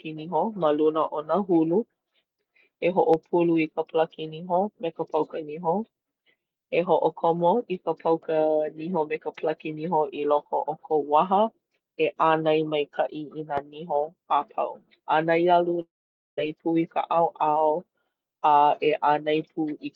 niho, ma luna o nā hulu. E hoʻopulu i ka palaki niho me ka pauka niho. E hoʻokomo i ka pauka niho me ka palaki niho i loko o kou waha. E ʻānai maikaʻi i nā niho a pau. ʻĀnai iā luna, ʻānai pū i ka ʻaoʻao. A e ʻānai pū i